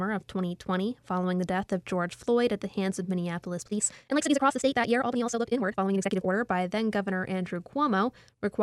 of 2020 following the death of George Floyd at the hands of Minneapolis police. And like cities across the state that year, Albany also looked inward following an executive order by then Governor Andrew Cuomo